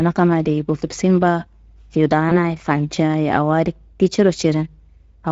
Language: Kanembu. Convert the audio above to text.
kam adi gofursin baa yudana ye fancea ye, awo adi kiciro cirin